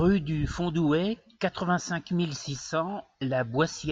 Rue du Fondouet, quatre-vingt-cinq mille six cents La